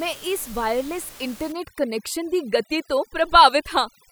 ਮੈਂ ਇਸ wireless internet connection ਦੀ ਗਤੀ ਤੋਂ ਪ੍ਰਭਾਵਿਤ ਹਾਂ।